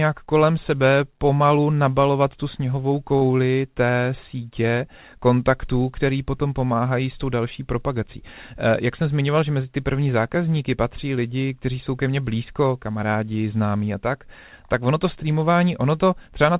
nějak kolem sebe pomalu nabalovat tu sněhovou kouli té sítě kontaktů, který potom pomáhají s tou další propagací. Eh, jak jsem zmiňoval, že mezi ty první zákazníky patří lidi, kteří jsou ke mně blízko, kamarádi, známí a tak, tak ono to streamování, ono to třeba na